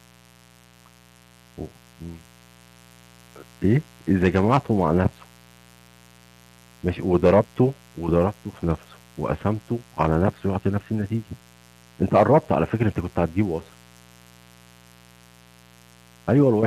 و- مم. ايه اذا جمعته مع نفسه ماشي وضربته وضربته في نفسه وقسمته على نفسه يعطي نفس النتيجة انت قربت على فكرة انت كنت هتجيبه اصلا ايوه الواحد